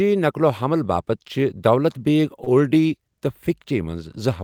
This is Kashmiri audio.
نقل و حمل باپت چھِ دولت بیگ اولڈی تہٕ فٗکچے منز زٕ